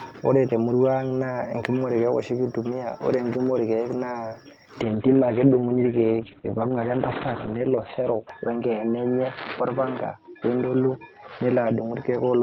Ore te murrua ang naa enkima orkieek oshi kintumia . ore enkima orkiek naa tentim ake edunguni irkieek . ipangu ake entasat nelo sero wenkeene enye, orpanka ,wentolu ,nelo adungu irkieek olotu